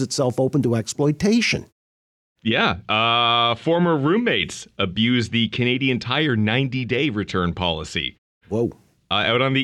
itself open to exploitation. Yeah. Uh, former roommates abuse the Canadian Tire 90 day return policy. Whoa. Uh, out on the